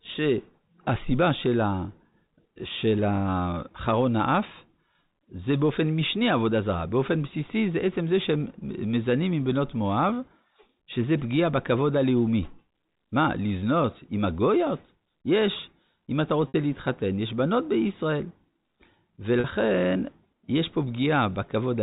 שהסיבה של החרון האף זה באופן משני עבודה זרה, באופן בסיסי זה עצם זה שהם מזנים עם בנות מואב, שזה פגיעה בכבוד הלאומי. מה, לזנות עם הגויות? יש. אם אתה רוצה להתחתן, יש בנות בישראל. ולכן, יש פה פגיעה בכבוד